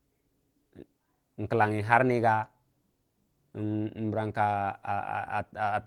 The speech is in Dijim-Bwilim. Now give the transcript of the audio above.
kəllangugi harni ga nbər rang ka